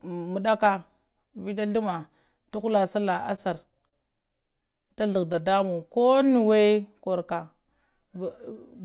muɗaka vita ghlumma uhula sallah la'asar ta ghugo dadamuŋ ko nuwe korukco a